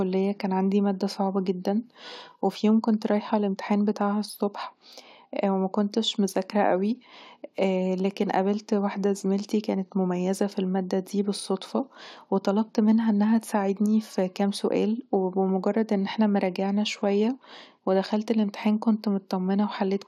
الكليه، كان عندي ماده صعبه جدا وفي يوم كنت رايحه الامتحان بتاعها الصبح ومكنتش مذاكره اوي لكن قابلت واحده زميلتي كانت مميزه في الماده دي بالصدفه وطلبت منها انها تساعدني في كام سؤال وبمجرد ان احنا راجعنا شويه ودخلت الامتحان كنت مطمنه وحليت